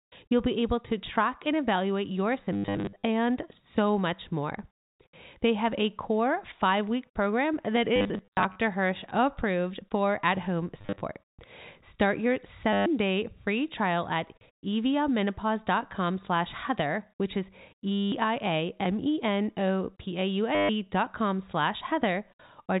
You'll be able to track and evaluate your symptoms and so much more. They have a core five week program that is Dr. Hirsch approved for at home support. Start your seven day free trial at eviamenopause.com slash Heather, which is E-V-I-A-M-E-N-O-P-A-U-S-E dot com slash Heather, or